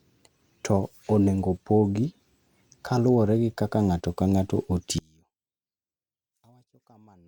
to onego opogi, kaluwore gi kaka ng'ato ka ng'ato otiyo. Awacho kama